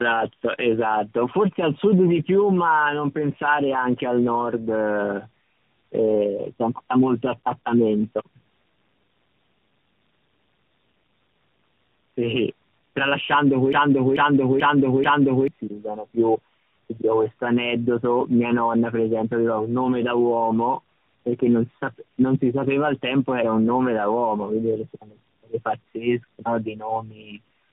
Esatto, esatto. Forse al sud di più, ma non pensare anche al nord, eh, eh, c'è ancora molto attaccamento. Sì. Tralasciando quei si usano più. Ti dico questo aneddoto: mia nonna, per esempio, aveva un nome da uomo perché non si, sape- non si sapeva al tempo che era un nome da uomo. Quindi, quelle sono le storie pazzesche, no? Di nomi